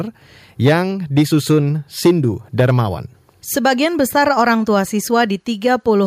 yang disusun Sindu Darmawan. Sebagian besar orang tua siswa di 34